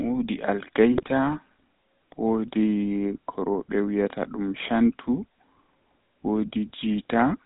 woni latta lebbi arande nangan egaa en viya mach april mey jun pat don wuli habe julai lewru jei don feewi bo nangan nuvemba desemba janwari habe fabwari lewru jei burdaa hebugo ndiyam bo laatan julai ogos be septemba.